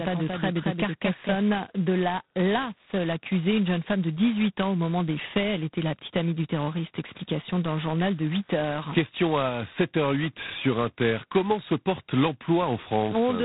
attentats de Trèbes et de Carcassonne de la la seule accusée, une jeune femme de 18 ans au moment des faits. Elle était la petite amie du terroriste. Explication dans le journal de 8 heures. Question à 7h08 sur Inter. Comment se porte l'emploi en France On